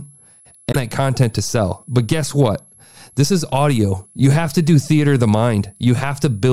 that content to sell. But guess what? This is audio. You have to do theater of the mind. You have to build